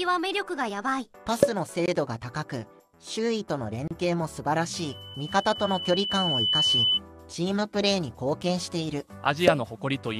極め力がやばいパスの精度が高く周囲との連携も素晴らしい味方との距離感を生かしチームプレーに貢献しているアジアの誇りと言